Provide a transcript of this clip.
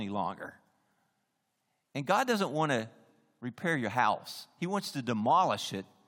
any longer? And God doesn't want to repair your house, He wants to demolish it